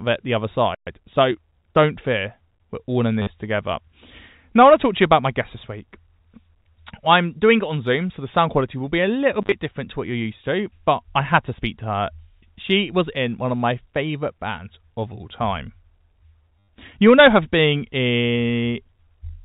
of it the other side. So don't fear. We're all in this together. Now, I want to talk to you about my guest this week. I'm doing it on Zoom, so the sound quality will be a little bit different to what you're used to, but I had to speak to her she was in one of my favourite bands of all time. You'll know her being a.